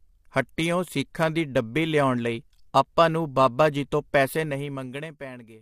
ਹੱਟੀਓ ਸੀਖਾਂ ਦੀ ਡੱਬੀ ਲਿਆਉਣ ਲਈ ਆਪਾਂ ਨੂੰ ਬਾਬਾ ਜੀ ਤੋਂ ਪੈਸੇ ਨਹੀਂ ਮੰਗਣੇ ਪੈਣਗੇ.